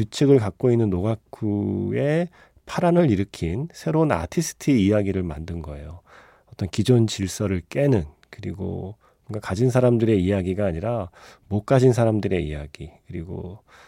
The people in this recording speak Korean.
규칙을 갖고 있는 노가쿠의 파란을 일으킨 새로운 아티스트 이야기를 만든 거예요. 어떤 기존 질서를 깨는 그리고 그러니까 가진 사람들의 이야기가 아니라 못 가진 사람들의 이야기 그리고